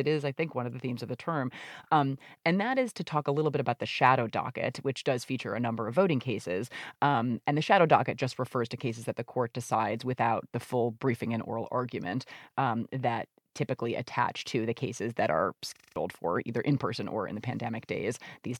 it is, I think, one of the themes of the term. Um, and that is to talk a little bit about the shadow docket, which does feature a number of voting cases. Um, and the shadow docket just refers to cases that the court decides without the full briefing and oral argument um, that typically attach to the cases that are scheduled for either in person or in the pandemic days, these